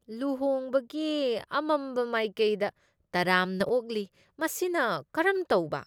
ꯂꯨꯍꯣꯡꯕꯒꯤ ꯑꯃꯝꯕ ꯃꯥꯏꯀꯩꯗ ꯇꯔꯥꯝꯅ ꯑꯣꯛꯂꯤ ꯃꯁꯤꯅ ꯀꯔꯝ ꯇꯧꯕ ꯫